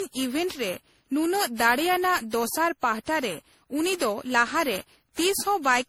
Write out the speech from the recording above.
event ᱨᱮ ᱱᱩᱱᱟᱹᱜ ᱫᱟᱲᱮᱭᱟᱱᱟᱜ ᱫᱚᱥᱟᱨ ᱯᱟᱦᱴᱟ ᱨᱮ ᱩᱱᱤ ᱫᱚ ᱞᱟᱦᱟ ᱨᱮ ᱛᱤᱥᱦᱚᱸ ᱵᱟᱭ